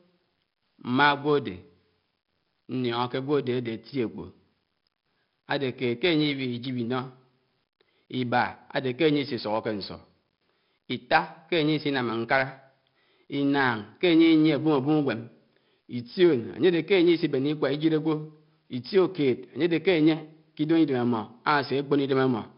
mmá ágwòdé, ñníóñó k’ágwó ádé ádé éfíágwó. Ádé kéd k’ányé íwísíb ínó íbá ádé k’ányé ísí súhóké ñsú, ítá k’ángé ísí nwmá ñkárá, ínáñ k’ányé ísí béné íkwá íjíré ágwó, ítíókéd áyédé k’ányé k’ídém ídém ámó ásé kpónó ídém ámó